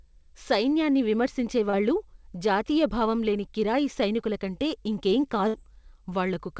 సైన్యాన్ని విమర్శించే వాళ్ళు జాతీయ భావం లేని కిరాయి సైనికుల కంటే ఇంకేం కారు. వాళ్ళకు